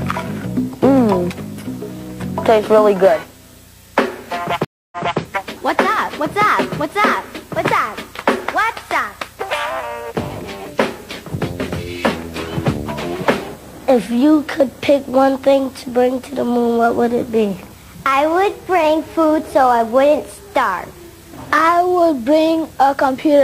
Mmm, tastes really good. What's up? What's up? What's up? What's up? What's up? If you could pick one thing to bring to the moon, what would it be? I would bring food so I wouldn't I would bring a computer